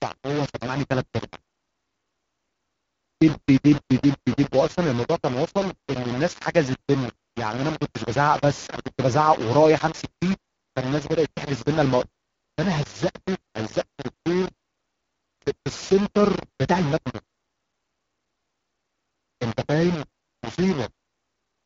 هو سمعني ثلاث ارباع دب دب دب دب واصلا الموضوع كان وصل ان الناس حجزت بينا يعني انا ما كنتش بزعق بس انا كنت بزعق ورايح امسك فيه فالناس بدات تحجز بينا الموضوع فانا هزقته هزقته دكتور في, في السنتر بتاع المبنى انت فاهم مصيبه